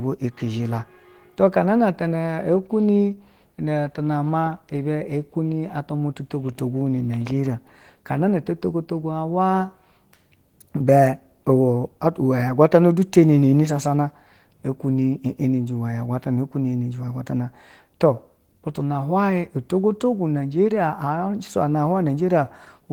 ekeze latu kanana te e kuri tu nama ibe o leuni atwa muna tu laguni najeriya aha nana ato otogu a wa ibe atwa we ya agwatana du teneni sasana, e teuni e enehi we ya aghwatana enenji we gwatana tu butu na hwasi yana nd hwai najeriya